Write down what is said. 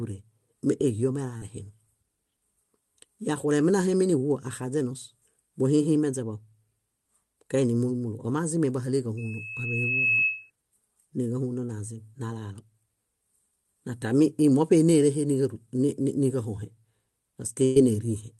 níḃuree méehio melalehinum. Yaxule minahemi níĥuo axaźenus, buhihimeźeḃom, kaini múlu múlu, omazimebahaleġahuuno, áḃeruḃuruõ, níġahuuno nazim nalaalo. Natami íi moṗe íneleheniġaruy ni- ni- níġahũhe pask yénerĩhe.